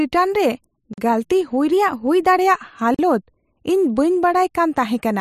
return ᱨᱮ ᱜᱟᱹᱞᱛᱤ ᱦᱩᱭ ᱨᱮᱭᱟᱜ ᱦᱩᱭ ᱫᱟᱲᱮᱭᱟᱜ ᱦᱟᱞᱚᱛ ᱤᱧ ᱵᱟᱹᱧ ᱵᱟᱲᱟᱭ ᱠᱟᱱ ᱛᱟᱦᱮᱸ ᱠᱟᱱᱟ